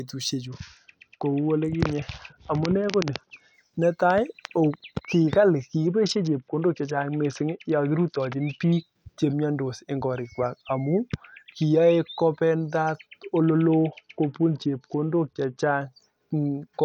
ko ni netai ko kibaishei chepkondok chechang' yakirutochin bik chemnyandos eng korik kwak amuu kimakonyoruu